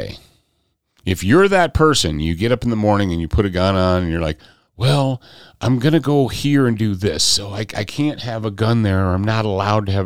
If you're that person, you get up in the morning and you put a gun on and you're like, well, I'm going to go here and do this. So I, I can't have a gun there, or I'm not allowed to have